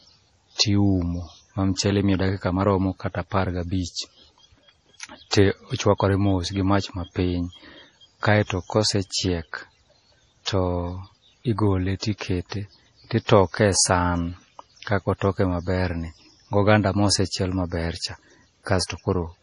tiumo. Ma mchele imiyo dakika maromo kata apar gabich. Ti ochwakore mos gi mach mapiny, kaeto kosechieko to igole tikete, titoke e san. Kako toke maber ni goganda mosechiel mber cha, kasto koro